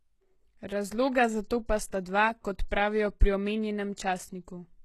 Razloga za to pa sta dva, kot pravijo pri omenjenem časniku.